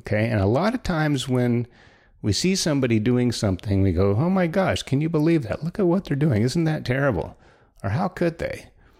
Okay. And a lot of times when we see somebody doing something, we go, Oh my gosh, can you believe that? Look at what they're doing. Isn't that terrible? Or how could they?